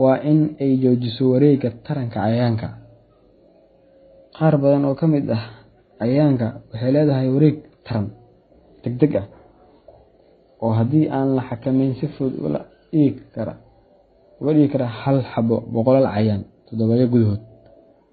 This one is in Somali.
waa in ay joojiso wareegga taranka cayayaanka. Qaar badan oo ka mid ah cayayaanka waxay leedahay wareeg taran degdeg ah oo haddii aan la xakameynin si fudud uga dhigi kara hal xabo boqolaal cayayaan toddobaadyo gudahood.